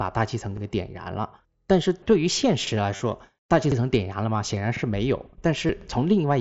把大气层给点燃了。但是对于现实来说，大气层点燃了吗？显然是没有。但是从另外